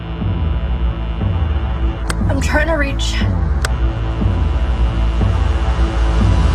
I'm trying to reach.